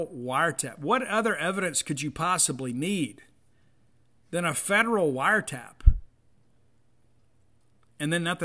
wiretap. What other evidence could you possibly need than a federal wiretap? And then nothing